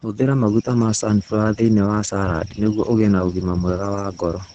Hũthĩra maguta ma sunflower thĩinĩ wa salad nĩguo ũgĩe na ũgima mwega wa ngoro.